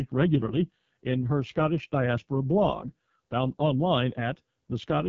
regularly in her Scottish Diaspora blog, found online at